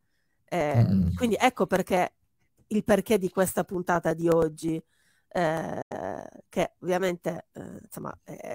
eh, mm. quindi ecco perché il perché di questa puntata di oggi eh, che ovviamente eh, insomma, è,